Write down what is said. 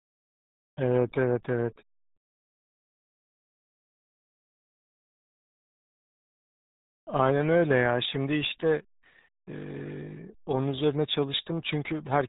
Evet evet evet. Aynen öyle ya. Şimdi işte eee, onun üzerine çalıştım. Çünkü herkes